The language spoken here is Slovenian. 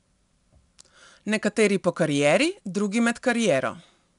Nekateri po karieri, drugi med kariero.